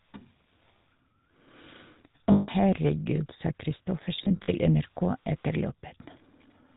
Åh herregud, sa Kristoffersen til NRK etter løpet.